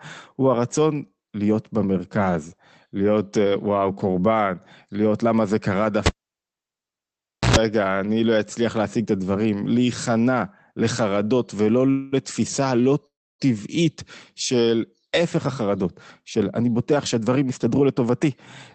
הוא הרצון להיות במרכז, להיות אה, וואו קורבן, להיות למה זה קרה דווקא רגע אני לא אצליח להשיג את הדברים, להיכנע לחרדות ולא לתפיסה לא טבעית של הפך החרדות, של אני בוטח שהדברים יסתדרו לטובתי.